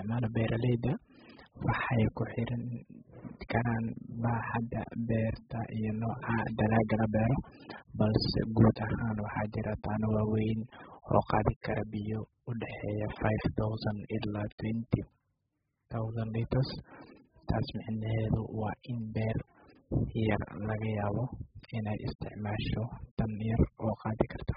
isticmaalo beeralayda waxay ku xirnaan karaan baaxadda beerta iyo nooca dalagga la beero, balse guud ahaan waxaa jira taananno waaweyn oo qaadi kara biyo u dhexeeya five thousand ilaa twenty thousand litres. Taas micnaheedu waa in beer yar laga yaabo inay isticmaasho taan yar oo qaadi karta